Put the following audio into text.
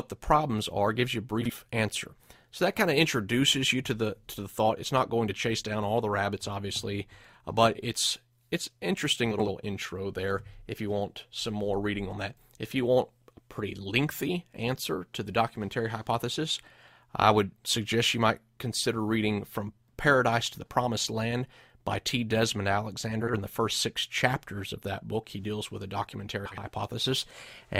the problems are, gives you a brief answer. So that kind of introduces you to the to the thought. It's not going to chase down all the rabbits, obviously, uh, but it's it's interesting little intro there. If you want some more reading on that, if you want a pretty lengthy answer to the documentary hypothesis, I would suggest you might consider reading from Paradise to the Promised Land by T. Desmond Alexander. In the first six chapters of that book, he deals with a documentary hypothesis